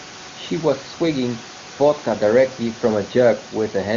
She was swigging vodka directly from a jug with a